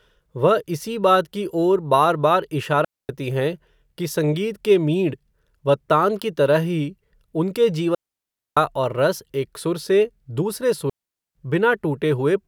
वह इसी बात की ओर बार बार इशारा करती हैं, कि संगीत के मींड़, व तान की तरह ही, उनके जीवन और रस, एक सुर से दूसरे सुर बिना टूटे हुए